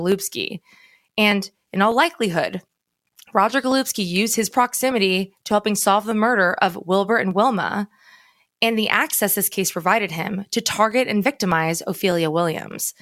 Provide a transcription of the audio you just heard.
Golubski. And in all likelihood, Roger Golubski used his proximity to helping solve the murder of Wilbur and Wilma and the access this case provided him to target and victimize Ophelia Williams.